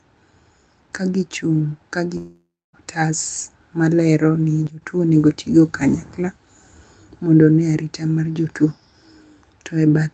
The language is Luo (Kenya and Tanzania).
ka gichung' ka otas malero ni jotuo onego otigo kanyakla mondo ne arita mag jotuo to e